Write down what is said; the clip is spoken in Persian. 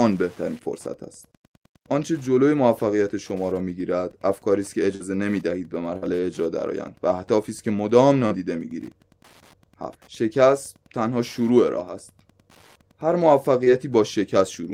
بهترین فرصت است آنچه جلوی موفقیت شما را میگیرد افکاری است که اجازه نمیدهید به مرحله اجرا درآیند و اهدافی است که مدام نادیده میگیرید هفت شکست تنها شروع راه است هر موفقیتی با شکست شروع